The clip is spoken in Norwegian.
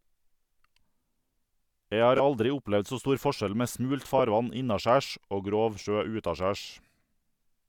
Jeg har aldri opplevd så stor forskjell med smult farvann innaskjærs og grov sjø utaskjærs.